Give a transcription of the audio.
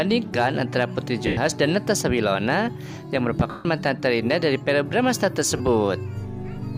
membanding-bandingkan antara Putri Julhas dan Natasha Wilona yang merupakan mantan terindah dari Pera Bramasta tersebut.